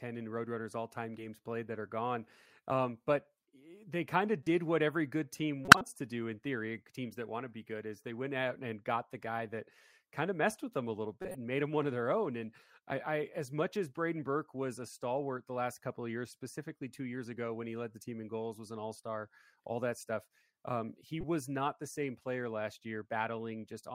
ten in Roadrunners all time games played that are gone, um, but they kind of did what every good team wants to do in theory teams that want to be good is they went out and got the guy that kind of messed with them a little bit and made them one of their own. And I, I, as much as Brayden Burke was a stalwart the last couple of years, specifically two years ago when he led the team in goals, was an all star, all that stuff. Um, he was not the same player last year, battling just